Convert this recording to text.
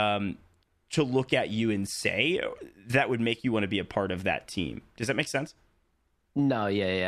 um, to look at you and say that would make you want to be a part of that team. Does that make sense? No, yeah, yeah.